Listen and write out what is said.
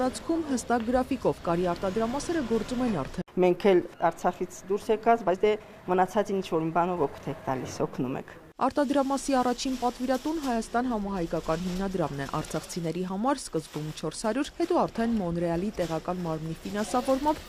տարածքում հստակ գրաֆիկով կարի արտադրամասերը գործում են արդեն Մենք էլ Արցախից դուրս եկած, բայց դե մնացած ինչ որ բանով օգուտ եք տալիս, օգնում եք։ Արտադրամասի առաջին պատվիրատուն Հայաստան համահայկական հիմնադրամն է արցախցիների համար սկզբում 400, հետո արդեն Մոնրեալի տեղական մարմնի ֆինանսավորմամբ